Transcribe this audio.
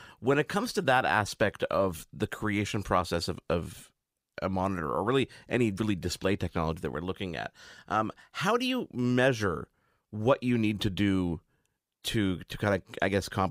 when it comes to that aspect of the creation process of, of a monitor or really any really display technology that we're looking at, um, how do you measure what you need to do to to kind of I guess